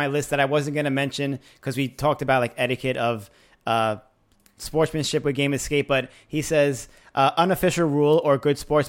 my list that I wasn't going to mention because we talked about like etiquette of uh, sportsmanship with Game Escape, but he says uh, unofficial rule or good